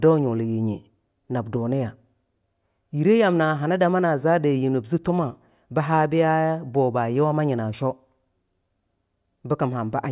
duniya dama na an yib nab zutumati bii ha ba yuma yina sho bikim han baayina